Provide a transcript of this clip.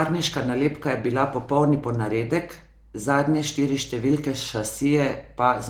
Tovarniška nalepka je bila popolni ponaredek, zadnje štiri številke šasije pa